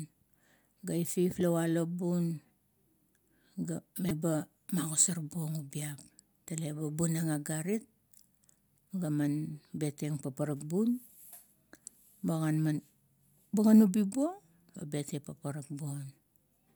ga ifif la walo bun ga meba magosor bung ubiap, tale baman bunang agarit gaman beten paparak bun, bagan man, bagan ubi buong ga beteng paparak bun.